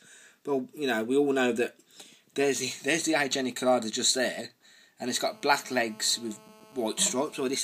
Well, you know, we all know that there's the there's the A. geniculata just there, and it's got black legs with white stripes. Well, this